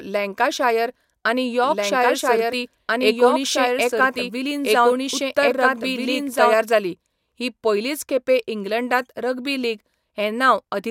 Lancashire आनी Yorkshire सर्ती एकुणीश्शें एक त विलीन जावन उत्तर रग्बी लीग तयार जाली, ही पयलीच खेपे इंग्लंडांत रग्बी लीग हें नांव